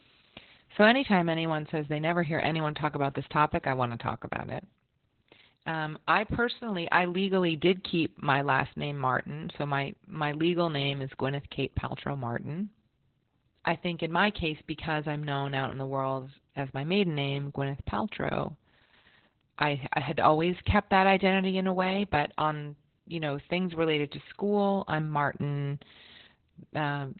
So, anytime anyone says they never hear anyone talk about this topic, I want to talk about it. Um, I personally, I legally did keep my last name Martin, so my my legal name is Gwyneth Kate Paltrow Martin. I think in my case, because I'm known out in the world as my maiden name, Gwyneth Paltrow, I, I had always kept that identity in a way. But on you know things related to school, I'm Martin. Um,